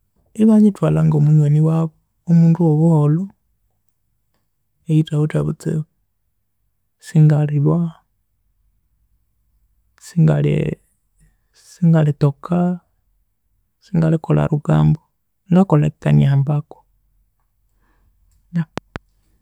Ibanyithwalha ngo munyoni wabu, omundu wobuholho oyuthawithe butsibu. Singalilhwa, singali singali toka, singali kolha rugambo, ngakolha ebikanyihambaku.